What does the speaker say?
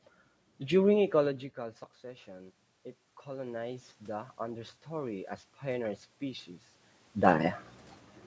During ecological succession, it colonizes the understory as pioneer species die.